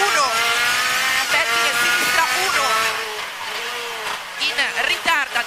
pettine sinistra 1 in ritarda